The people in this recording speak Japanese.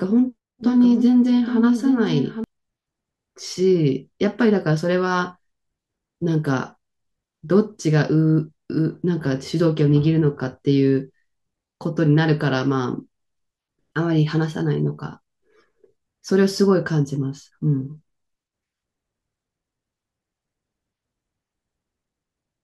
なんか本当に全然話さないし、やっぱりだからそれは、なんか、どっちがう、う、なんか主導権を握るのかっていうことになるから、まあ、あまり話さないのか、それをすごい感じます。うん。い